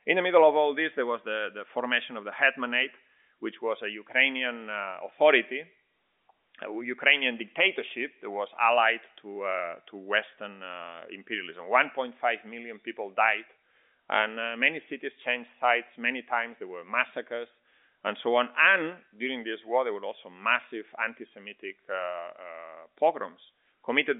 In the middle of all this, there was the, the formation of the Hetmanate, which was a Ukrainian uh, authority, a Ukrainian dictatorship that was allied to, uh, to Western uh, imperialism. 1.5 million people died, and uh, many cities changed sites many times. There were massacres and so on. And during this war, there were also massive anti Semitic uh, uh, pogroms committed